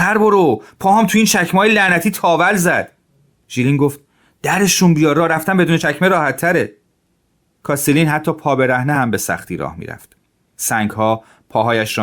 برو پاهم تو این چکمه های لعنتی تاول زد ژیلین گفت درشون بیار را رفتن بدون چکمه راحت تره کاستیلین حتی پا برهنه هم به سختی راه میرفت سنگ ها پاهایش را